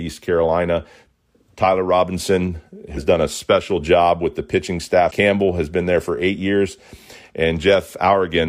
East Carolina. Tyler Robinson, has done a special job with the pitching staff Campbell, has been there for eight years. And Jeff Hourigan